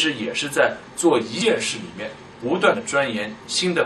实也是在做一件事里面不断的钻研新的